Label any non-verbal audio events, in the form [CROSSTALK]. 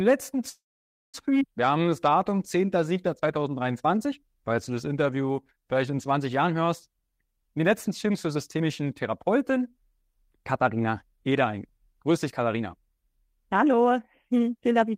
letzten Zügen, wir haben das Datum 10.07.2023, falls du das Interview vielleicht in 20 Jahren hörst, in den letzten Zügen zur systemischen Therapeutin Katharina Edeing. Grüß dich, Katharina. Hallo, [LAUGHS] schön, dass ich